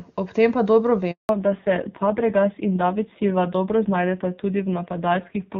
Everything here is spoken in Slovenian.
ob tem pa dobro vemo, da se Fabregas in David Silva dobro znajdeta tudi v napadalskih